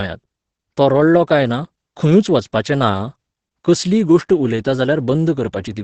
गोंयांत. तो रडलो काय ना, खंयूय वचपाचें ना आं, कसलीय गोश्ट उलयता जाल्यार बंद करपाची ती